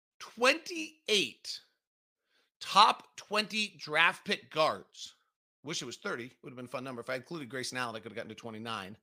28 top 20 draft pick guards. Wish it was 30. Would have been a fun number. If I included Grayson Allen, I could have gotten to 29.